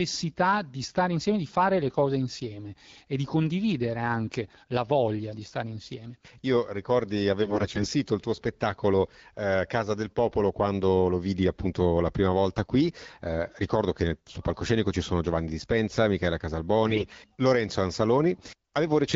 necessità di stare insieme, di fare le cose insieme e di condividere anche la voglia di stare insieme. Io ricordi, avevo recensito il tuo spettacolo eh, Casa del Popolo quando lo vidi appunto la prima volta qui, eh, ricordo che sul palcoscenico ci sono Giovanni Dispensa, Michela Casalboni, Lorenzo Ansaloni, avevo